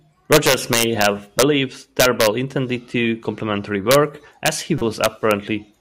Rogers may have believed Tarbell intended a complimentary work, as he was apparently